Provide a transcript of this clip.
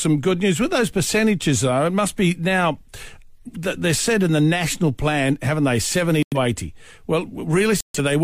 some good news. With those percentages, though, it must be now they said in the national plan, haven't they, 70 80? Well, realistically, they